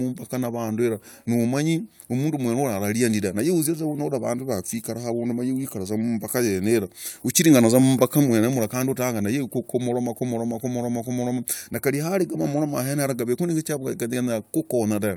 na vandu ira nu manyi mundu ura ara ria ndi dah iwe uzii avandu unyora vandu vakuikara avundu na iwe uikara mumbaka mwene mra alafu utanga kumoroma. Na mang'ana vamoroma ganyara kukonya dave